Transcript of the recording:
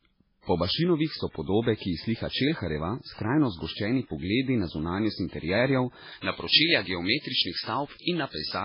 Po Bašinovih so podobe, ki jih slika Čelharjeva, skrajno zgoščeni pogledi na zunanjost interjerjev, na pročelja geometričnih stavb in na pejsaže